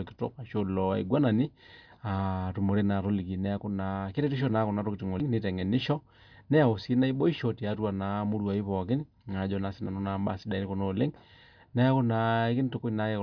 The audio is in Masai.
kitok arashu anato eloo ainguanani aatumore naa elaiguanani aa kitengenisho Kuna tokitin neyau sii naibosho tiatua naa muruan pookin neeku ena kintukuj kulo